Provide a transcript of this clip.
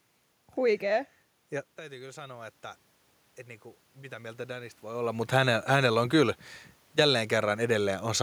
Huikee. Ja täytyy kyllä sanoa, että että niinku, mitä mieltä Danista voi olla, mutta häne, hänellä on kyllä jälleen kerran edelleen on